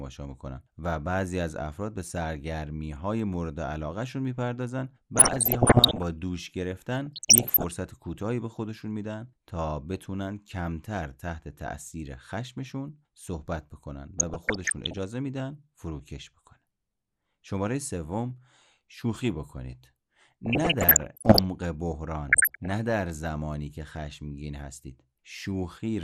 تماشا میکنن و بعضی از افراد به سرگرمی های مورد علاقهشون میپردازن بعضی ها هم با دوش گرفتن یک فرصت کوتاهی به خودشون میدن تا بتونن کمتر تحت تاثیر خشمشون صحبت بکنن و به خودشون اجازه میدن فروکش بکنن شماره سوم شوخی بکنید نه در عمق بحران نه در زمانی که خشمگین هستید شوخی